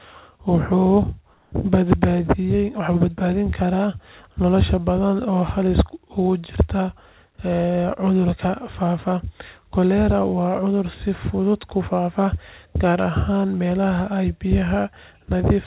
wuxuu badbaadin karaa nolosho badan oo halis ugu jirta cudurkan faafa. Cholera waa cudur si fudud ku faafo, gaar ahaan meelaha ay biyaha nadiifta